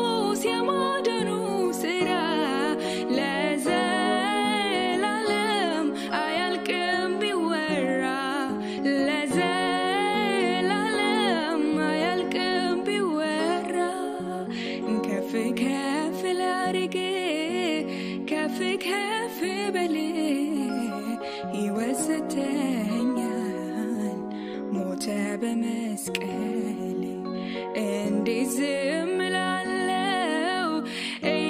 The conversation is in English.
ከፍ ከፍ በል ይወስተኛል ሞተ በመስቀል እንዴት ዝም ላለው